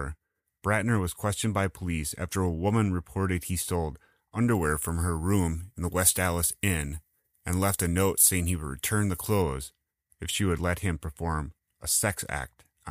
Bratner was questioned by police after a woman reported he stole underwear from her room in the West Dallas Inn and left a note saying he would return the clothes if she would let him perform a sex act